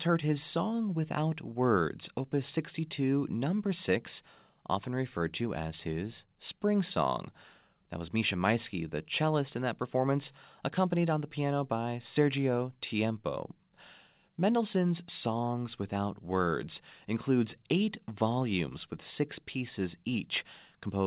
heard his song Without Words, opus 62, number 6, often referred to as his spring song. That was Misha Maisky, the cellist in that performance, accompanied on the piano by Sergio Tiempo. Mendelssohn's Songs Without Words includes eight volumes with six pieces each, composed